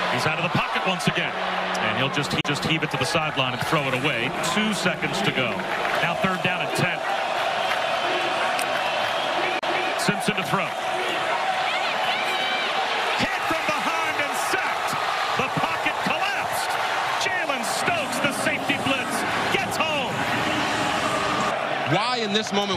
He's out of the pocket once again. And he'll just heave it to the sideline and throw it away. Two seconds to go. Now third down and 10. Simpson to throw. this moment,